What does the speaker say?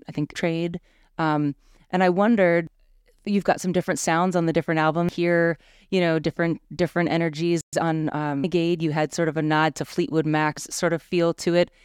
I think, Trade. Um, and I wondered, you've got some different sounds on the different albums. hear you know different different energies on um, Renegade. You had sort of a nod to Fleetwood Mac's sort of feel to it.